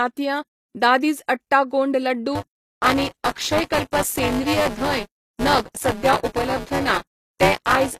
तातयां, दादीज अट्टा गोंड लड्डू आनी अक्षयकल्प सेंद्रीय धंय नग सद्या उपलब्ध ना, ते आयज